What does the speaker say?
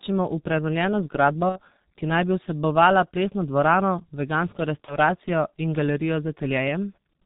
v prenovljeno zgradbo, ki naj bi vsebovala plesno dvorano, vegansko restavracijo in galerijo z ateljejem?